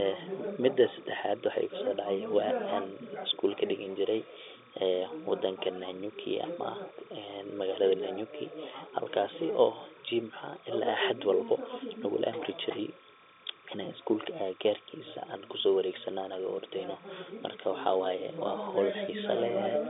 mida sadexad waxa igusodaca wa an iskul kadigan jiray magalada Nyanyuki halkasi oo jimca ila axad walbo naluguamri jiray in an skulka agagarkisa an kusowaregsano anago ordeyno marka waxa waye howl xisa leh aadna